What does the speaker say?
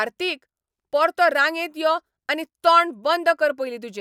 कार्तिक! परतो रांगेंत यो आनी तोंड बंद कर पयलीं तुजें.